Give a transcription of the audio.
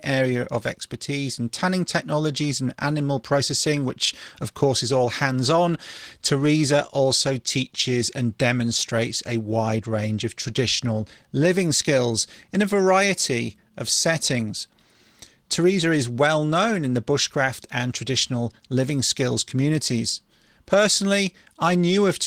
area of expertise in tanning technologies and animal processing, which of course is all hands on, Theresa also teaches and demonstrates a wide range of traditional living skills in a variety of settings. Theresa is well known in the bushcraft and traditional living skills communities. Personally, I knew of